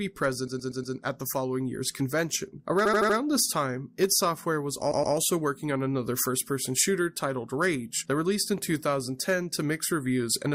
be present at the following year's convention. Around this time, id Software was also working on another first-person shooter titled Rage that released in 2010 to mixed reviews and